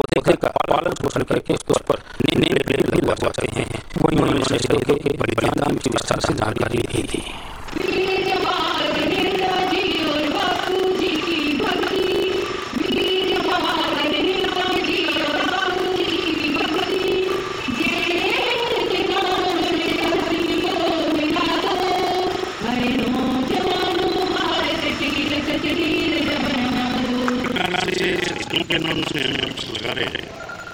पौधे का पालन पोषण करके उस पर नेम प्लेट भी लगवा सकते हैं वहीं उन्होंने शहीदों के बलिदान की विस्तार से जानकारी भी दी जय जय हिंद से धरती को हिला दो अरे नौजवानों भारत की तकदीर बना दो प्रकार से ये शहीदों के नाम से हम वृक्ष लगा रहे हैं